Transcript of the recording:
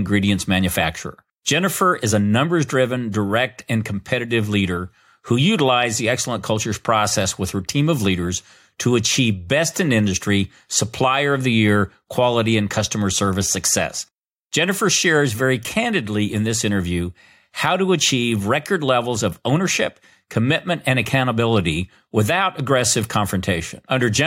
ingredients manufacturer. Jennifer is a numbers driven, direct, and competitive leader who utilized the Excellent Cultures process with her team of leaders to achieve best in industry, supplier of the year, quality, and customer service success. Jennifer shares very candidly in this interview how to achieve record levels of ownership, commitment, and accountability without aggressive confrontation. Under